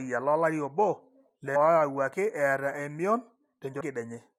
lolari obo lee oyawuaki eeta emieon tenjoto ekedienye